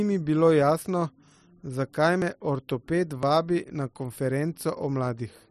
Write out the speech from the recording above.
mi bilo jasno, zakaj me ortoped vabi na konferenco o mladih.